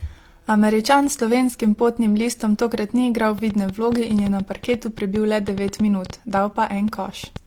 Američan s slovenskim potnim listom tokrat ni igral vidne vloge in je na parketu prebil le devet minut, dal pa en koš.